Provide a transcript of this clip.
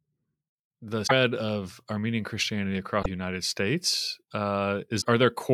the spread of Armenian Christianity across United States, uh, is are there